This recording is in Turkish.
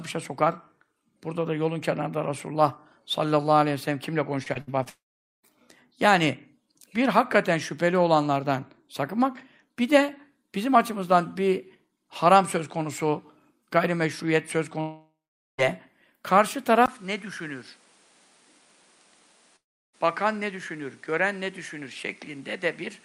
bir şey sokar. Burada da yolun kenarında Resulullah sallallahu aleyhi ve sellem kimle konuşuyor acaba Yani bir hakikaten şüpheli olanlardan sakınmak. Bir de bizim açımızdan bir haram söz konusu, gayrimeşruiyet söz konusu de karşı taraf ne düşünür? Bakan ne düşünür? Gören ne düşünür? Şeklinde de bir